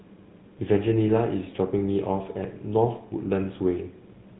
Evangelina is dropping me off at North Woodlands Way